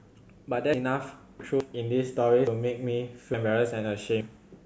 but there enough truth in these stories to make me feel embarrassed and ashamed